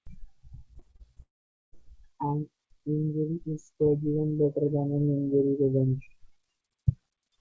An injury is forgiven better than an injury revenged.